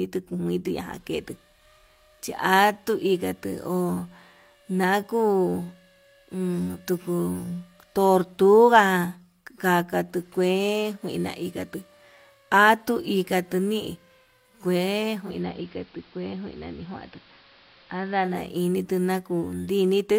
njunituya ndaketu chatuu ho nakuu tuku tortuga kaktu kue kuina ikatu atuu ikatu nii kue ika yinatu kue njuina njuatu, adana initu nakundi initu